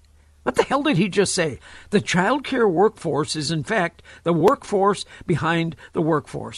What the hell did he just say? The child care workforce is, in fact, the workforce behind the workforce.